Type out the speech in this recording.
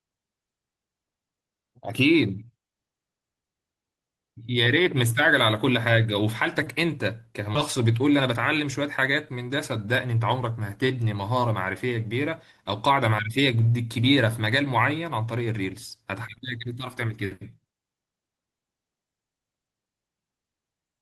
أكيد يا ريت مستعجل على كل حاجة وفي حالتك انت كمصطفى كشخص بتقول لي انا بتعلم شوية حاجات من ده صدقني انت عمرك ما هتبني مهارة معرفية كبيرة او قاعدة معرفية جد- كبيرة في مجال معين عن طريق الريلز هتحتاج انت تعرف تعمل كده